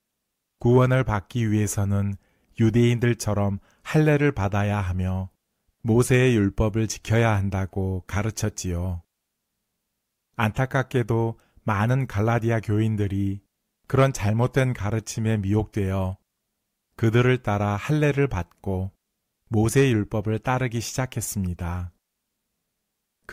구원을 받기 위해서는 유대인들처럼 할례를 받아야 하며 모세의 율법을 지켜야 한다고 가르쳤지요. 안타깝게도 많은 갈라디아 교인들이 그런 잘못된 가르침에 미혹되어 그들을 따라 할례를 받고 모세의 율법을 따르기 시작했습니다.